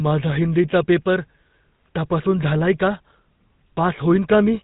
माझा हिंदीचा पेपर तपासून झालाय का? पास होईन का मी?